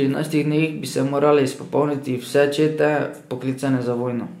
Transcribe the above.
štirinajstih dneh bi se morale izpopolniti vse čete, vpoklicane za vojno.